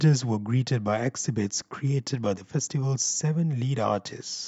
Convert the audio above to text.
were greeted by exhibits created by the festival's seven lead artists